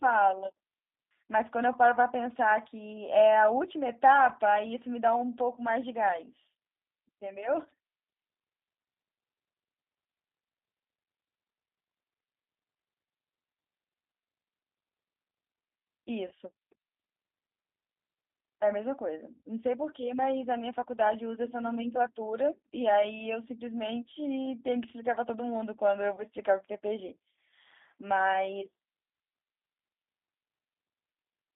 fala. Mas quando eu paro para pensar que é a última etapa, aí isso me dá um pouco mais de gás, entendeu? Isso, é a mesma coisa. Não sei por quê, mas a minha faculdade usa essa nomenclatura e aí eu simplesmente tenho que explicar para todo mundo quando eu vou explicar o que é PG. Mas